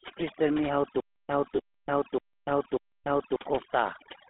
please tell me how to Kofta